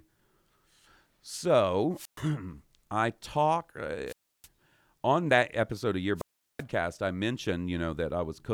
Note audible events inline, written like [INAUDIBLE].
so [CLEARS THROAT] I talk uh, on that episode of Year Podcast. I mentioned, you know, that I was